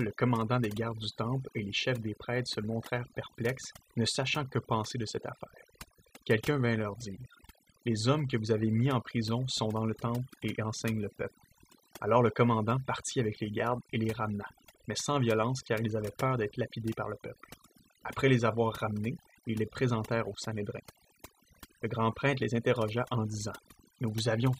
le commandant des gardes du temple et les chefs des prêtres se montrèrent perplexes, ne sachant que penser de cette affaire. Quelqu'un vint leur dire Les hommes que vous avez mis en prison sont dans le temple et enseignent le peuple. Alors le commandant partit avec les gardes et les ramena, mais sans violence car ils avaient peur d'être lapidés par le peuple. Après les avoir ramenés, ils les présentèrent au Sanhédrin. Le grand prêtre les interrogea en disant Nous vous avions